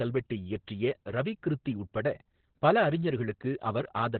கல்வெட்டை இயற்றிய ரவிக்கிருத்தி உட்பட பல அறிஞர்களுக்கு அவர்